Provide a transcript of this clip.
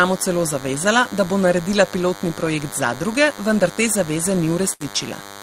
celo zavezala, da bo naredila pilotni projekt zadruge, vendar te zaveze ni uresničila.